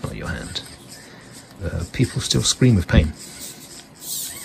not your hand. But uh, people still scream with pain.